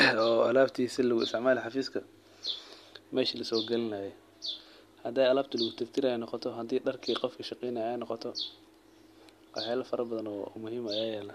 oo alabtisa laguisticmalaye xafiksa lasogalinaye waye. Haday alabta lagutirtaraye noqoto haday darki dadka kashaqeynaye noqoto, waxyala fara badhan oo muhim ah aa yalan.